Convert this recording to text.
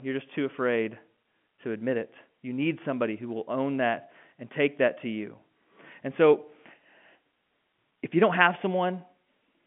You're just too afraid to admit it. You need somebody who will own that and take that to you. And so, if you don't have someone,